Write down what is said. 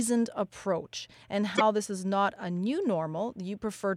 approach and how this is not a new normal. You prefer